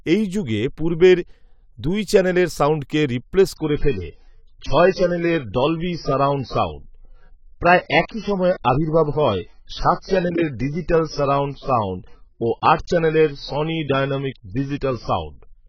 এই যুগে পূর্বের দুই চ্যানেলের সাউন্ডকে রিপ্লেস করে ফেলে ছয় চ্যানেলের ডলবি সারাউন্ড সাউন্ড। প্রায় একই সময়ে আবির্ভাব হয় সাত চ্যানেলের ডিজিটাল সারাউন্ড সাউন্ড ও আট চ্যানেলের সনি ডায়নামিক ডিজিটাল সাউন্ড